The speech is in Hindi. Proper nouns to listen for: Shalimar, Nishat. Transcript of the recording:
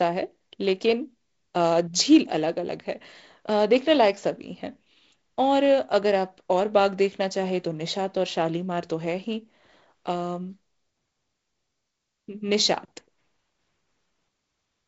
है लेकिन अ, झील अलग अलग है अ, देखने लायक सभी हैं और अगर आप और बाग देखना चाहे तो निशात और शालीमार तो है ही अम, निशात